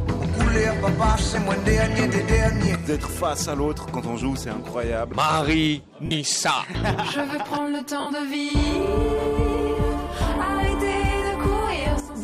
D'être face à l'autre quand on joue, c'est incroyable. Marie Nissa. Je veux prendre le temps de vie